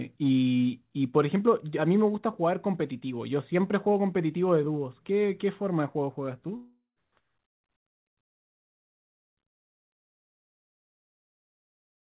y, y, por ejemplo, yo- a mí me gusta jugar competitivo. Yo siempre juego competitivo de dúos. ¿Qué, qué forma de juego juegas tú?